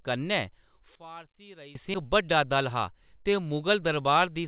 कन्नै फारसी रइसें बड्डा दल हा ते मुगल दरबार दी